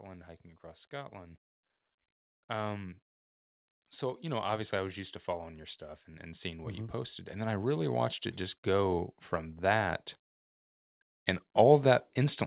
hiking across Scotland. Um, so you know obviously i was used to following your stuff and, and seeing what mm-hmm. you posted and then i really watched it just go from that and all that instantly